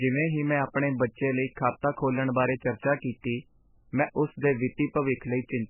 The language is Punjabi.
ਜਿਵੇਂ ਹੀ ਮੈਂ ਆਪਣੇ ਬੱਚੇ ਲਈ ਖਾਤਾ ਖੋਲ੍ਹਣ ਬਾਰੇ ਚਰਚਾ ਕੀਤੀ, ਮੈਂ ਉਸ ਦੇ ਵਿੱਤੀ ਭਵਿੱਖ ਲਈ ਚਿੰਤਾ